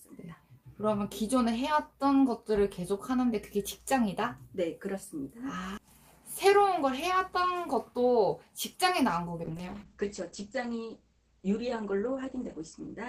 있습니다. 네. 그러면 기존에 해왔던 것들을 계속 하는데 그게 직장이다? 네, 그렇습니다. 아, 새로운 걸 해왔던 것도 직장에 나온 거겠네요. 그렇죠. 직장이 유리한 걸로 확인되고 있습니다.